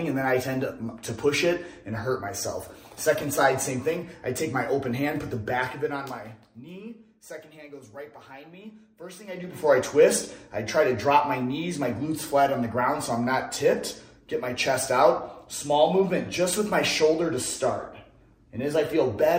and then I tend to, to push it and hurt myself. Second side, same thing. I take my open hand, put the back of it on my knee. Second hand goes right behind me. First thing I do before I twist, I try to drop my knees, my glutes flat on the ground so I'm not tipped. Get my chest out. Small movement just with my shoulder to start. And as I feel better